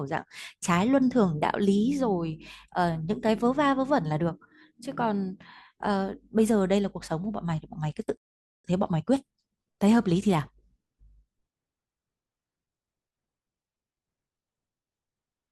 dạng trái luân thường đạo lý rồi ờ, những cái vớ va vớ vẩn là được. Chứ còn ờ, bây giờ đây là cuộc sống của bọn mày thì bọn mày cứ tự thế bọn mày quyết. Thấy hợp lý thì làm.